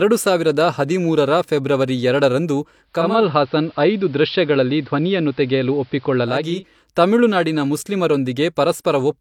ಎರಡು ಸಾವಿರದ ಹದಿಮೂರರ ಫೆಬ್ರವರಿ ಎರಡರಂದು, ಕಮಲ್ ಹಾಸನ್ ಐದು ದೃಶ್ಯಗಳಲ್ಲಿ ಧ್ವನಿಯನ್ನು ತೆಗೆಯಲು ಒಪ್ಪಿಕೊಳ್ಳಲಾಗಿ, ತಮಿಳುನಾಡಿನ ಮುಸ್ಲಿಮರೊಂದಿಗೆ ಪರಸ್ಪರ